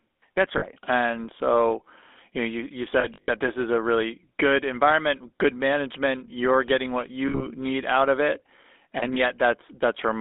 That's right. And so you know, you, you said that this is a really good environment, good management. You're getting what you need out of it, and yet that's that's